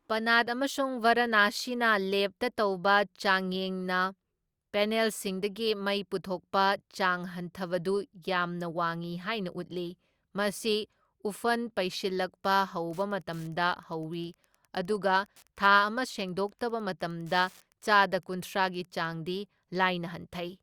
ꯄꯅꯥꯠ ꯑꯃꯁꯨꯡ ꯕꯥꯔꯥꯅꯥꯁꯤꯅ ꯂꯦꯕꯇ ꯇꯧꯕ ꯆꯥꯡꯌꯦꯡꯅꯄꯦꯅꯦꯜꯁꯤꯡꯗꯒꯤ ꯃꯩ ꯄꯨꯊꯣꯛꯄ ꯆꯥꯡ ꯍꯟꯊꯕꯗꯨ ꯌꯥꯝꯅ ꯋꯥꯡꯢ ꯍꯥꯏꯅ ꯎꯠꯂꯤ, ꯃꯁꯤ ꯎꯐꯟ ꯄꯩꯁꯜꯂꯛꯄ ꯍꯧꯕ ꯃꯇꯝꯗ ꯍꯧꯢ ꯑꯗꯨꯒ ꯊꯥ ꯑꯃ ꯁꯦꯡꯗꯣꯛꯇꯕ ꯃꯇꯝꯗ ꯆꯥꯗ ꯀꯨꯟꯊ꯭ꯔꯥ ꯒꯤ ꯆꯥꯡꯗꯤ ꯂꯥꯏꯅ ꯍꯟꯊꯩ꯫